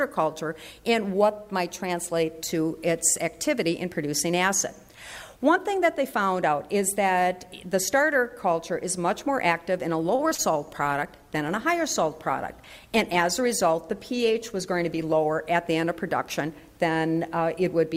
culture, and what might translate to its activity in producing acid. One thing that they found out is that the starter culture is much more active in a lower salt product than in a higher salt product. And as a result, the pH was going to be lower at the end of production than uh, it would